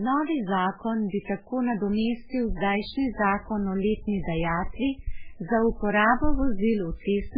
Novi zakon bi tako nadomestil zdajšnji zakon o letni dajatvi za uporabo vozil v cestnem